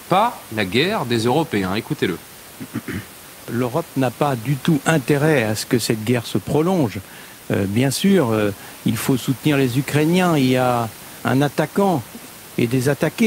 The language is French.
pas la guerre des Européens. Écoutez-le. L'Europe n'a pas du tout intérêt à ce que cette guerre se prolonge. Euh, bien sûr, euh, il faut soutenir les Ukrainiens. Il y a un attaquant et des attaqués.